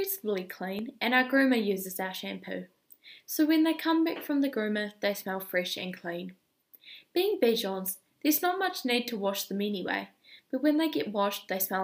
reasonably clean, and our groomer uses our shampoo. So when they come back from the groomer, they smell fresh and clean. Being Bichons, there's not much need to wash them anyway, but when they get washed, they smell